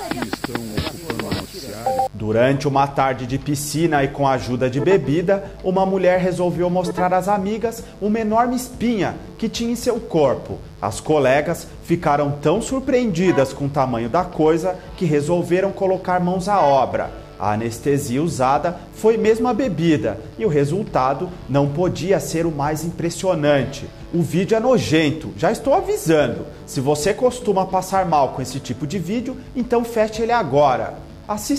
Durante uma tarde de piscina e com a ajuda de bebida, uma mulher resolveu mostrar às amigas uma enorme espinha que tinha em seu corpo. As colegas ficaram tão surpreendidas com o tamanho da coisa que resolveram colocar mãos à obra. A anestesia usada foi mesmo a bebida e o resultado não podia ser o mais impressionante. O vídeo é nojento, já estou avisando. Se você costuma passar mal com esse tipo de vídeo, então feche ele agora. Assista